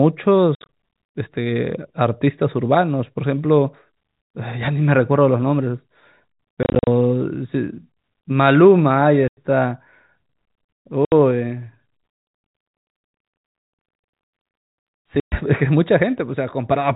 muchos, este, artistas urbanos. Por ejemplo, eh, ya ni me recuerdo los nombres. Pero sí, Maluma, ahí está. Uy, sí, es que es mucha gente. O sea, comparado a